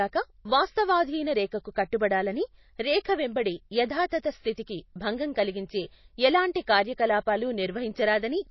వాస్తవాధీన రేఖకు కట్టుబడాలని, రేఖ వెంబడి యథాతథ స్థితికి భంగం కలిగించే ఎలాంటి కార్యకలాపాలు నిర్వహించరాదని